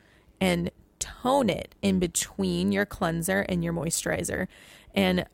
and tone it in between your cleanser and your moisturizer. And